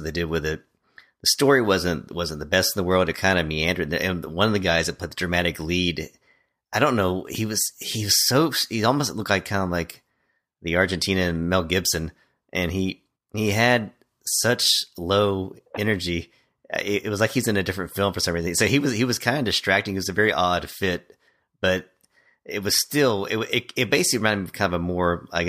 they did with it. The story wasn't wasn't the best in the world. It kind of meandered, and one of the guys that put the dramatic lead, I don't know, he was he was so he almost looked like kind of like the Argentina and Mel Gibson, and he he had such low energy. It, it was like he's in a different film for some reason. So he was he was kind of distracting. It was a very odd fit, but it was still it it, it basically reminded me of kind of a more I